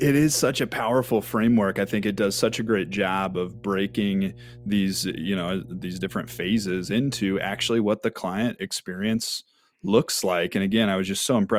it is such a powerful framework. I think it does such a great job of breaking these, you know, these different phases into actually what the client experience looks like. And again, I was just so impressed